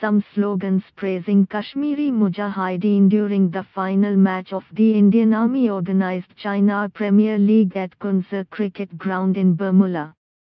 some slogans praising Kashmiri Mujahideen during the final match of the Indian Army organized Chinar Premier League at Kunsa Cricket Ground in Baramulla.